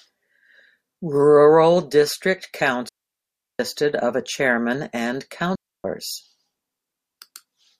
Rural district councils consisted of a chairman and councillors.